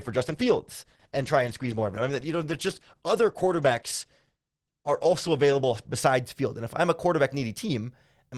for Justin Fields and try and squeeze more of him. I mean, you know, there's just other quarterbacks are also available besides Field. And if I'm a quarterback needy team, am